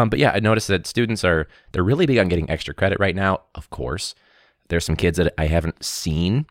but yeah, I noticed that students are they're really big on getting extra credit right now. Of course, there's some kids that I haven't seen